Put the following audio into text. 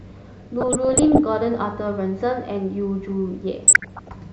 Lu Rulin Gordon Arthur Ransome and Yu Zhuye